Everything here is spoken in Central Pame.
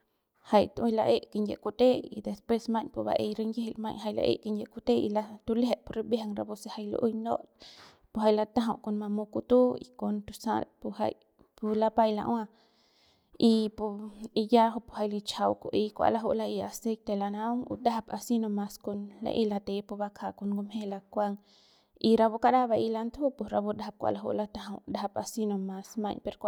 jay tu'uey la'e kinyie kute y después maiñ pu ba'ey rinyijil ma'ey la'e kinyie kute y tulejep pu ribiajang rapu se jay lu'uey not kujupu jay latajau con mamu kutu y sal pu jay lapay la'ua y pu y ya jay lichajau ku'uey kua laju'u la'ey aceite lanaung o ndajap a si no mas con la'ey late pubakja con ngumje lakuang y rapu kara ba'ey lantju pus rapu ndajap kua laju'u latajau a si no mas maiñ per kua